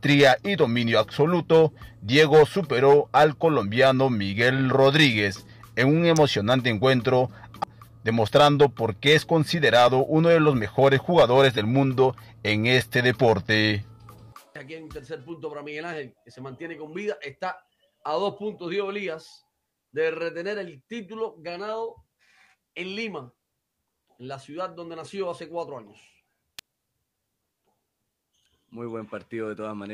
maestría y dominio absoluto, Diego superó al colombiano Miguel Rodríguez en un emocionante encuentro demostrando por qué es considerado uno de los mejores jugadores del mundo en este deporte. Aquí en tercer punto para Miguel Ángel, que se mantiene con vida, está a dos puntos Diego Elías de retener el título ganado en Lima, en la ciudad donde nació hace cuatro años. Muy buen partido de todas